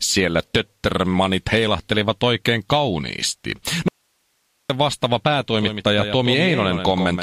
Siellä töttermanit heilahtelivat oikein kauniisti. vastaava päätoimittaja Tomi Einonen kommentoi